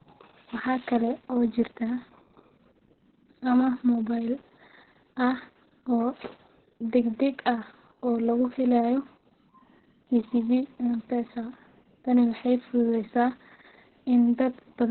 Waxa kale oo jirta amaah mobile ah oo degdeg ah oo lagu helayo KCB [M-Pesa]. Tani waxay fududeysay in dad